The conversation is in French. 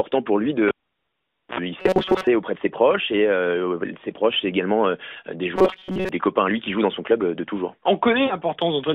important pour lui de. il s'est ressourcé auprès de ses proches et ses proches, c'est également des joueurs, qui, des copains lui qui jouent dans son club de toujours. On connaît l'importance d'Antoine